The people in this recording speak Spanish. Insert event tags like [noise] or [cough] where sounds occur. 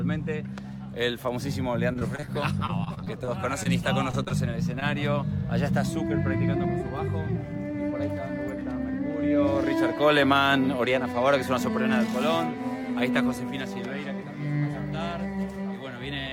musicalmente. El famosísimo Leandro Fresco, [laughs] ah, que todos conocen y está con nosotros en el escenario. Allá está Zucker practicando con su bajo. Y por ahí está Mercurio, Richard Coleman, Oriana Favaro, que es una soprana del Colón. Ahí está Josefina Silveira, que también se va a cantar. Y bueno, viene